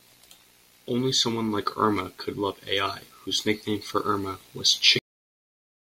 Only someone like Irma could love Al, whose nickname for Irma was "Chicken".